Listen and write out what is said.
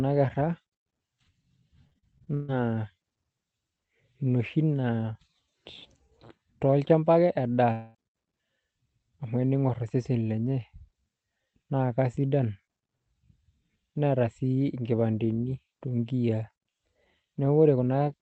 kera naa inoshi naa tolchamba ake edaa, amu teniinkor iseseni lenye naa kaisidan neeta sii inkipandeni too nkiyia. Neeku ore kuna